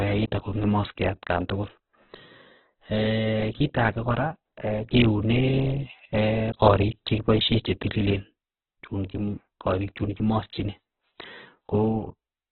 koyait ako ng'emaksei atkan tukul, kito ake kora keune korik chekipaishe chetilileen, chun ki karik chuun kimaschini, ko